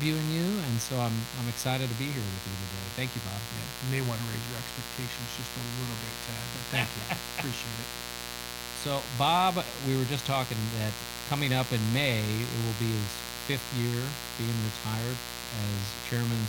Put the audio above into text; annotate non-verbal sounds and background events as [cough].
you, and so I'm I'm excited to be here with you today. Thank you, Bob. Yeah, you may want to raise your expectations just a little bit, Tad, but thank you, [laughs] appreciate it. So, Bob, we were just talking that coming up in May, it will be his fifth year being retired as chairman and